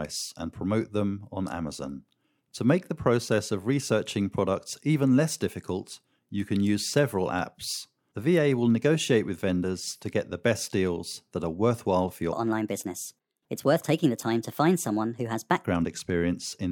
price and promote them on Amazon. To make the process of researching products even less difficult, you can use several apps. The VA will negotiate with vendors to get the best deals that are worthwhile for your online business. It's worth taking the time to find someone who has background experience in